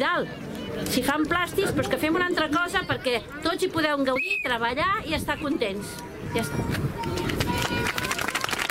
cuidar-lo. Si fan plàstics, però que fem una altra cosa perquè tots hi podeu gaudir, treballar i estar contents. Ja està.